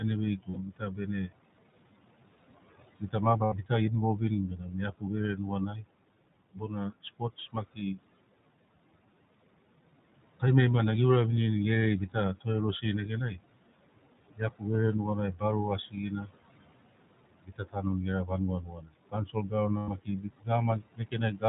begene veiri tu gita bene gita mabarara bita involvini benamo iaku verere nuganai bona spots maki tarimarima na ge ura vinirini gereri bita tore losirini neganai iaku verere nuganai baru asi gina bita tanuni gera vanuga nuganai kansoro garona maki bi- gavamani lekenai